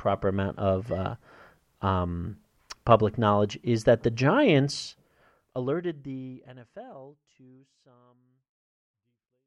proper amount of uh, um, public knowledge is that the Giants alerted the NFL to some deflate